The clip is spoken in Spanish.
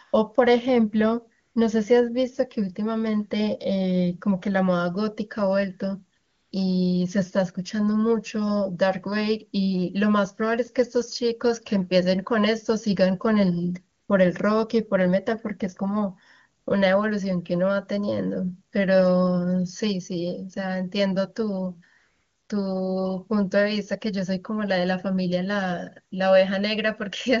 O por ejemplo, no sé si has visto que últimamente eh, como que la moda gótica ha vuelto y se está escuchando mucho Dark Wave y lo más probable es que estos chicos que empiecen con esto sigan con el, por el rock y por el metal porque es como una evolución que uno va teniendo. Pero sí, sí, o sea, entiendo tú tu punto de vista que yo soy como la de la familia, la, la oveja negra, porque yo